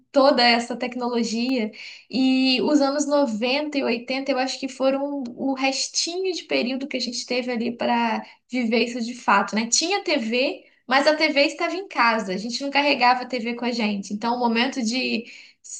toda essa tecnologia. E os anos 90 e 80 eu acho que foram o restinho de período que a gente teve ali para viver isso de fato, né? Tinha TV, mas a TV estava em casa, a gente não carregava a TV com a gente. Então, o momento de